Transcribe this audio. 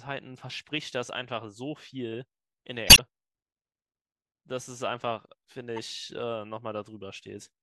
Titan verspricht das einfach so viel in der dass es einfach, finde ich, äh, nochmal da drüber steht.